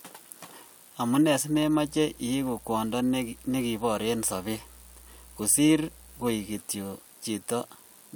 "Amune simemoche iigu kwondo negibor en sobet, kosir koik kityok chito